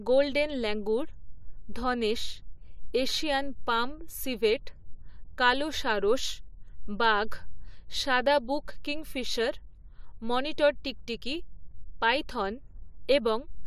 golden langur, ধনেশ, Asian palm civet, কালো সারস, বাঘ, সাদা বুক কিংফিশার, মনিটর টিকটিকি, পাইথন এবং